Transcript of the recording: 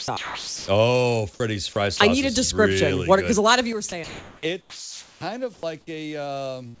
sauce. Oh, Freddy's fry sauce. I need a description. Really what? Because a lot of you were saying that. It's kind of like a um,